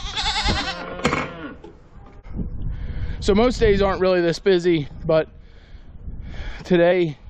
So most days aren't really this busy, but today